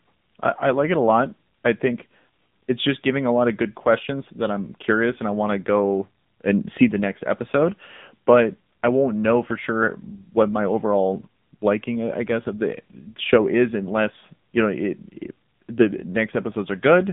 far I, I, like it a lot i think it's just giving a lot of good questions that i'm curious and i want to go and see the next episode but i won't know for sure what my overall liking i guess of the show is unless you know it, it the next episodes are good,